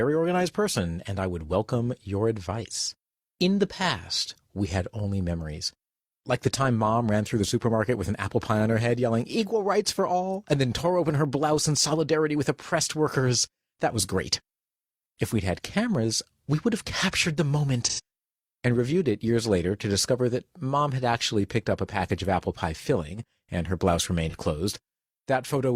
organized person and I would welcome your advice. In the past, we had only memories. Like the time mom ran through the supermarket with an apple pie on her head yelling, equal rights for all, and then tore open her blouse in solidarity with oppressed workers. That was great. If we'd had cameras, we would have captured the moment and reviewed it years later to discover that mom had actually picked up a package of apple pie filling and her blouse remained closed, that photo